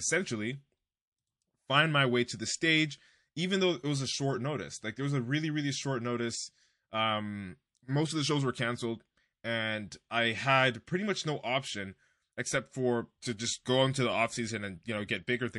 essentially find my way to the stage, even though it was a short notice. Like there was a really, really short notice. Um, most of the shows were canceled, and I had pretty much no option except for to just go into the off season and you know get bigger things